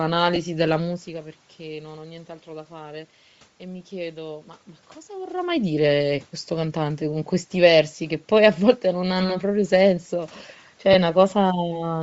l'analisi della musica perché non ho nient'altro da fare e mi chiedo, ma, ma cosa vorrà mai dire questo cantante con questi versi che poi a volte non hanno proprio senso? Cioè, è una cosa, una